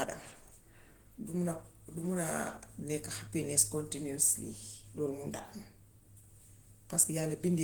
aadama du mun a du mun a alal continuously. Loolu moo daa am paska yàlla